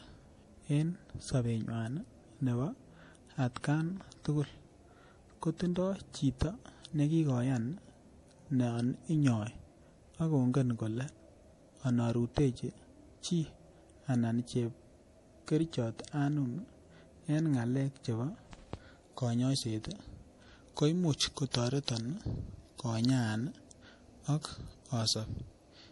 en sobenywa nebo atkan tugul kotindoi chito ne inyoi ak kongen kole anarutechi chi anan chepkerichot anum en ngalek Che chebo koimuch kotoreton konyaan ak asob